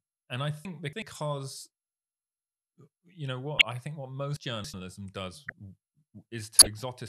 and I think because, you know, what I think what most journalism does is to